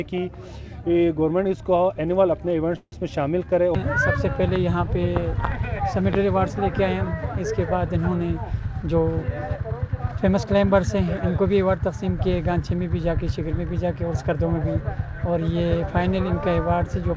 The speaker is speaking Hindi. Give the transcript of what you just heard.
कि गवर्नमेंट इसको एनुअल अपने इवेंट्स में शामिल करे सबसे पहले यहाँ पे समेटर अवार्ड्स लेके आए हैं इसके बाद इन्होंने जो फेमस क्लाइंबर्स हैं इनको भी अवार्ड तकसीम किए गांछे में भी जाके शिखर में भी जाके और स्कर्दों में भी और ये फाइनल इनका अवार्ड से जो